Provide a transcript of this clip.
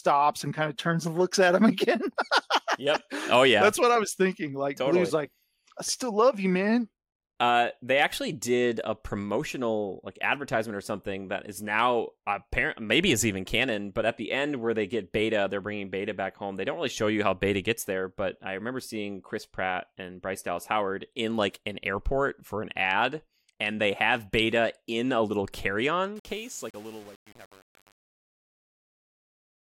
stops and kind of turns and looks at him again yep. Oh yeah. That's what I was thinking. Like totally. Blue's like, I still love you, man. Uh, they actually did a promotional like advertisement or something that is now apparent maybe is even canon but at the end where they get beta they're bringing beta back home they don't really show you how beta gets there but i remember seeing chris pratt and bryce dallas howard in like an airport for an ad and they have Beta in a little carry-on case, like a little like you'd have her a dog or something, and they basically